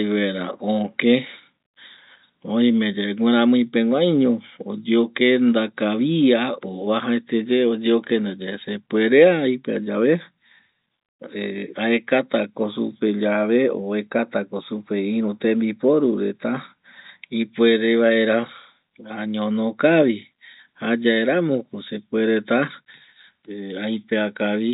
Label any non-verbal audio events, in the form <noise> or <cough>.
vaera oke oime yave mɨramɨi peguaiño oyeokenda kavia o vuajaete ye oyeokenda yae sepuerea aipea yave <hesitation> aekata ko supe llave o oekata ko supe iru tembiporu reta ipuere vaera añono kavi jayae ramo ko sepuereta <hesitation> aipea kavi